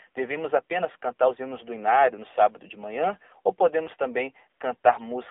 Devemos apenas cantar os hinos do inário no sábado de manhã ou podemos também cantar música